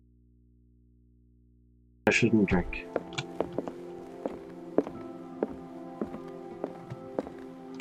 shouldn't drink.